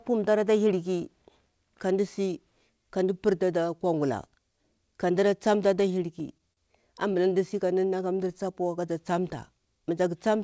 pumta ata hi ki ka mdasi ka mda pumta ata kongula ka mdara tsamta ata hilki ambula ka mda si kamda na mdir tha puwa kata tsamta mu tak tsamta